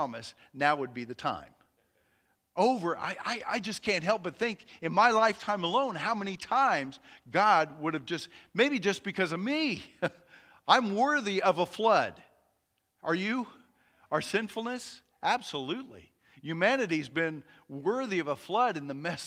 promise, now would be the time? Over, I, I, I just can't help but think in my lifetime alone, how many times God would have just, maybe just because of me, I'm worthy of a flood. Are you? Our sinfulness? Absolutely humanity's been worthy of a flood in the mess